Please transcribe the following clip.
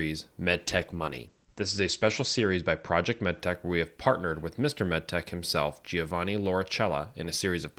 MedTech Money. This is a special series by Project MedTech where we have partnered with Mr. MedTech himself, Giovanni Loricella, in a series of